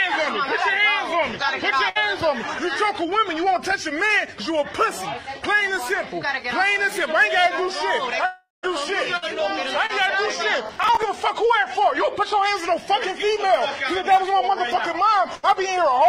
on me. Put your hands on me. Put your hands on me. You choke a woman. You won't touch a man because you a pussy. Plain and simple. Plain and simple. I ain't got to do shit. I Fuck who at fault? You don't put your hands on no fucking female. Because if that was my motherfucking mom, I'd be in here a